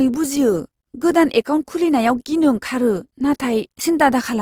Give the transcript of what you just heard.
बुजियो। गोदान एकाउन्ट खुलिनायाव गिनो ओंखारो, नाथाय सिन्था दाखालाम!